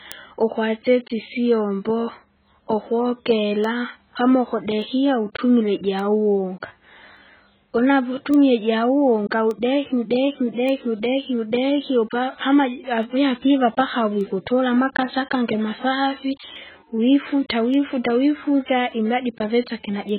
ukwatsisa isyombo, ukogela, kama ukudekia utumila ijawuunga. Unavo utumia ijawunga udeki udeki udeki udeki udekie upa kama juja apia piva pakavu wikutula amakasi akangi masaafi, wifuta wifuta wifuta, ili mradi pavisake